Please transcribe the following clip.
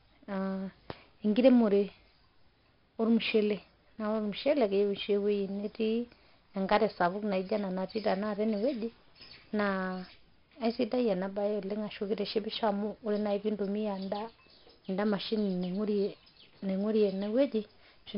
enkiremore omushele, naa ore mushele keyeu oshi eweji netii enkare sapuk naijo ana taata ene weji, naa esidai ana bae oleng ashu keitishipisho amu ore piintumia anda mashini naing'urie ene weji